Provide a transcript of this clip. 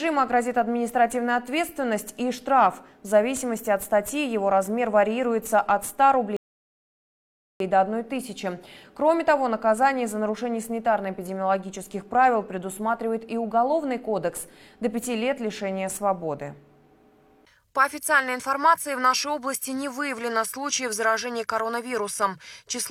режима грозит административная ответственность и штраф. В зависимости от статьи его размер варьируется от 100 рублей до 1 тысячи. Кроме того, наказание за нарушение санитарно-эпидемиологических правил предусматривает и Уголовный кодекс до 5 лет лишения свободы. По официальной информации, в нашей области не выявлено случаев заражения коронавирусом. Число